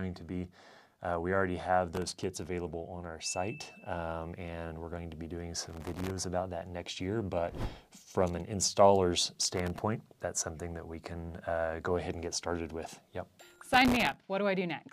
going to be. Uh, we already have those kits available on our site, um, and we're going to be doing some videos about that next year. But from an installer's standpoint, that's something that we can uh, go ahead and get started with. Yep. Sign me up. What do I do next?